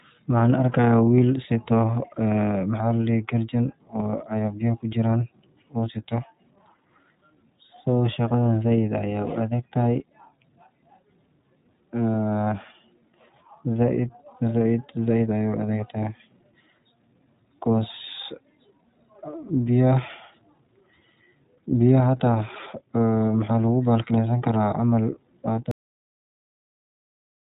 Maxaan arki haaya wiil aito garjin biya kujiraan shaqadan sait ayeey u adag tahay biyaha